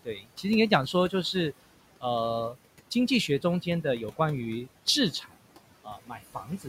对，其实应该讲说就是，呃，经济学中间的有关于资产啊，买房子